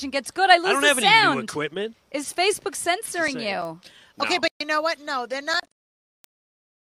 gets good, I lose I don't the have sound. Any new equipment. Is Facebook censoring you? No. Okay, but you know what? No, they're not.